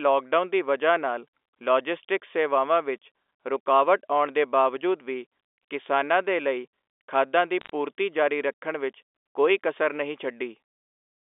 Lockdown ਦੀ ਵਜ੍ਹਾ ਨਾਲ ਲੌਜਿਸਟਿਕਸ ਸੇਵਾਵਾਂ ਵਿੱਚ ਰੁਕਾਵਟ ਅਉਣ ਦੇ ਬਾਵਜੂਦ ਵੀ ਕਿਸਾਨਾਂ ਦੇ ਲਈ ਖਾਦਾਂ ਦੀ ਪੂਰਤੀ ਜਾਰੀ ਰੱਖਣ ਵਿੱਚ ਕੋਈ ਕਸਰ ਨਹੀਂ ਛੱਡੀ।